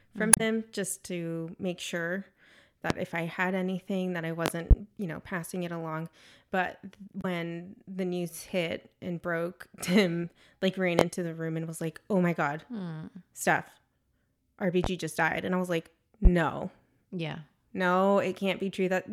from Tim just to make sure that if I had anything that I wasn't, you know, passing it along. But when the news hit and broke, Tim like ran into the room and was like, "Oh my god. Mm. Steph, RBG just died." And I was like, "No." Yeah no, it can't be true. That